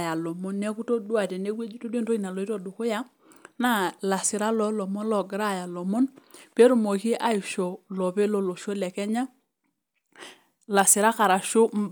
aya ilomon . Neaku todua tene wueji todua etoki naloito dukuya naa ilasirak lo lomon logira aya ilomon pee etumoki aisho ilopeny lo losho le kenya ilasirak ashi